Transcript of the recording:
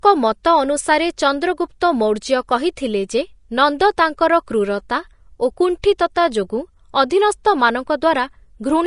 ମତ ଅନୁସାରେ ଚନ୍ଦ୍ରଗୁପ୍ତ ମୌର୍ଯ୍ୟ କହିଥିଲେ ଯେ, ନନ୍ଦ ତାଙ୍କର କ୍ରୁରତା ଓ କୁଣ୍ଠିତତା ଯୋଗୁଁ ଅଧିନସ୍ଥମାନଙ୍କଦ୍ୱାରା